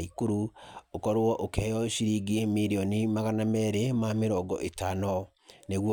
Naikuru ũkorwo ũkĩheo ciringi mirioni magana merĩ ma mĩrongó ĩtano nĩguo